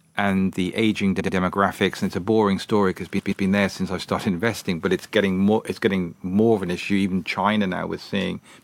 and the aging demographics. And it's a boring story because it's been there since I started investing, but it's getting more it's getting more of an issue. Even China now we're seeing